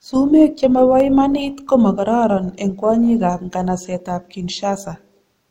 Sumek che mabo imanit komakoron en kwanyik ab nganset a Kinshasa